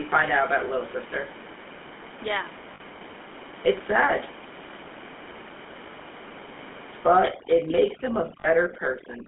find out about Little Sister. Yes. It's sad but it makes him a better person.